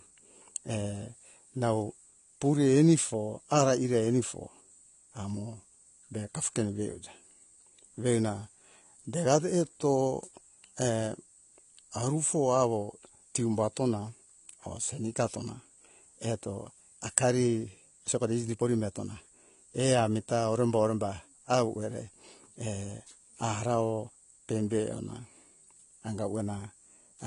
nau puri anifo ara ije anifo amo de kafka veuja ve na derade eto arufo awo tiumba tona hose nika tona eto akari sepadi iji porume tona emami ta orumbo oromba au rere arao pembe ona anga uena